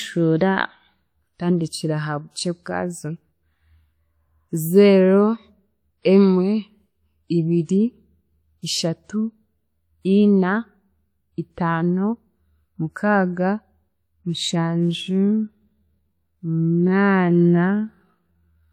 n'eshuura kutandikira aha bukye bwazo; zeero, emwe, ibiri, shatu, ina, itaano, mukaaga, mushanju, munaana,